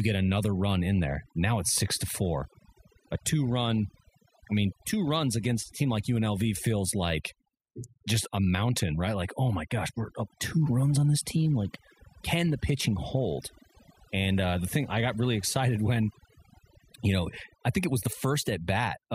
get another run in there now it's six to four a two run i mean two runs against a team like unlv feels like just a mountain right like oh my gosh we're up two runs on this team like can the pitching hold and uh, the thing i got really excited when you know i think it was the first at bat